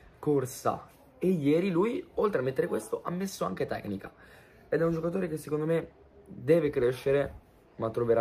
corsa e ieri lui, oltre a mettere questo, ha messo anche tecnica ed è un giocatore che secondo me deve crescere ma troverà